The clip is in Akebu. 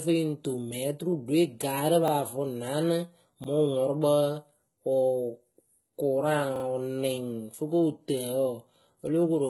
fɨ yɨ ŋ toŋ mɛɛŋ oturu ɖɨwe gaarɨ paa vʊʊ naanɨ mʊŋ wʊŋʊrʊkpǝ wʊʊ kʊraŋ, wʊnɛŋ fɨ ko wɨtǝ wɔɔ, o lóo koru